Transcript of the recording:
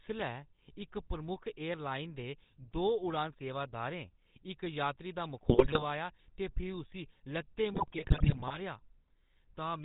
जिसलै इक प्रमुख एयरलाइना दे दो उड़ान सेवादारें इक यात्री दा मखौल डुआया ते फ्ही उस्सी लत्तें-मुक्कें कन्नै मारेआ तां